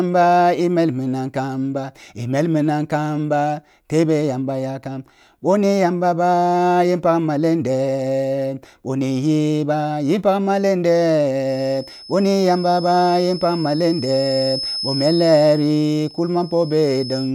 ba – l mel minam kam ba tebe yamba yakam boni yamba baa ya pàg malen de boni yi ba yin pag malen de – boni jamba ba yinpag malen do boh mele kulmam pobe